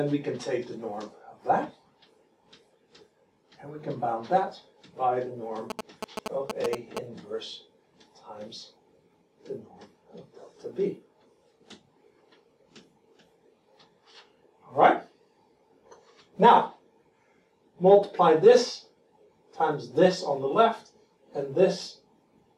we can take the norm of that, and we can bound that by the norm of A inverse times the norm of delta b. Now, multiply this times this on the left and this